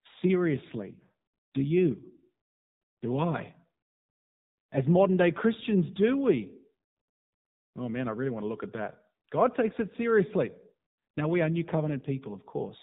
seriously. Do you? Do I? As modern day Christians, do we? Oh man, I really want to look at that. God takes it seriously. Now, we are new covenant people, of course.